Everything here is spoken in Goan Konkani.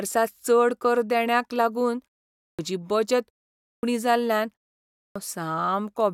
वर्सा चड कर देण्याक लागून म्हजी बचत उणी जाल्ल्यान सामको